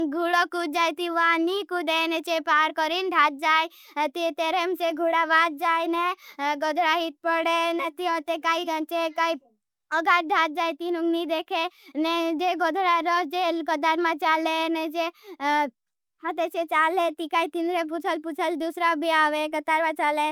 गुधरा एक परदे नति अते काई, अगा जाए। ती नुग नी देखे नी जे गुधरा रो चे लकडर मा चाले नहीं जे। आते चे चाले, ती काई तीनेंरे पुछलपुछलबी आवें कतार मा चाले।